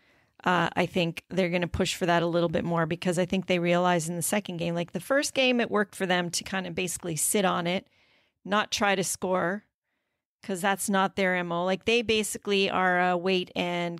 Uh, I think they're going to push for that a little bit more because I think they realize in the second game, like the first game, it worked for them to kind of basically sit on it, not try to score because that's not their mo. Like they basically are a wait and